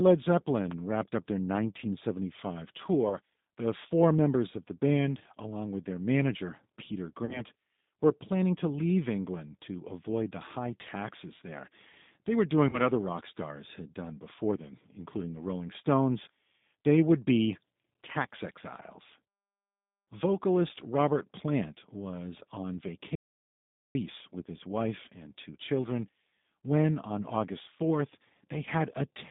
Led Zeppelin wrapped up their 1975 tour, the four members of the band, along with their manager, Peter Grant, were planning to leave England to avoid the high taxes there. They were doing other rock stars had done before them, including the Rolling Stones. They would be tax exiles. Vocalist Robert Plant was on vacation Greece with his wife and two children when, on August 4th, they had a